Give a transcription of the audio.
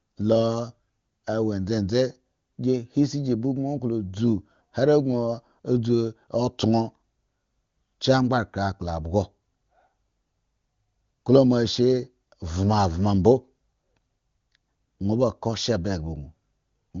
awo dzedze ji sesi ji ba banji klo dzu hari gon dzu oton chu angba khre akpla abgo klo ma she vmavma mbo won baka oshye ba egba gon